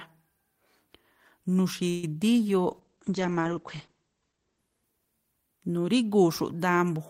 nu̱xi̱díí iyooꞌ ndxáma rúꞌkhui̱, nu̱rígu̱u̱xu̱ꞌ daanꞌ